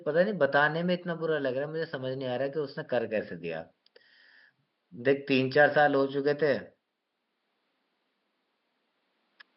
पता नहीं बताने में इतना बुरा लग रहा है मुझे समझ नहीं आ रहा कि उसने कर कैसे दिया देख तीन चार साल हो चुके थे